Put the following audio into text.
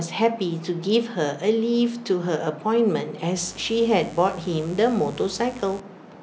happy to give her A lift to her appointment as she had bought him the motorcycle